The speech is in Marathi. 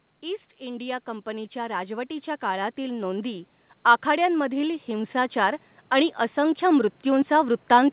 ईस्ट इंडिया कंपनीच्या राजवटीच्या काळातील नोंदी आखाड्यांमधील हिंसाचार आणि असंख्य मृत्यूंचा वृत्तान्त